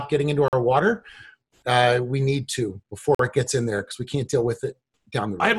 getting into our water uh, we need to before it gets in there because we can't deal with it down the road. I had